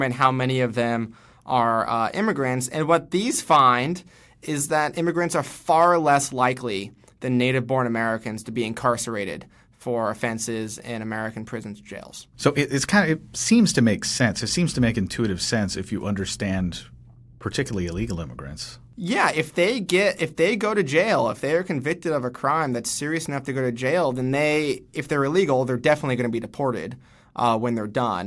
how many of them are uh, immigrants. And what these find is that immigrants are far less likely than native born Americans to be incarcerated for offenses in American prisons jails. So it, it's kind of it seems to make sense. It seems to make intuitive sense if you understand particularly illegal immigrants. Yeah, if they get if they go to jail, if they are convicted of a crime that's serious enough to go to jail, then they if they're illegal, they're definitely going to be deported uh, when they're done.